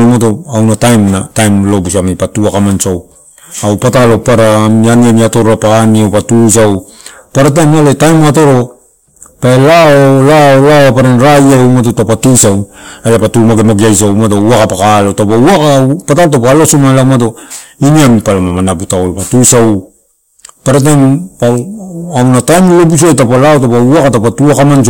moto auna taimna lobusaumi patua kaman sau. Au patalo para lolo ni sau tu lolobususau, rumai pa anieu papara taim ia taim atoro pe lao, lao, lao apara raiai umado tapa tuisau ela patu magemage aisau, waka paka alo taupe waka, patalo taupa alo somala mato in amini, pa manabu taulo, pa tuisau, papara taim auna taim lolobusuai taupe lau taupe waka taupa tu waka mansau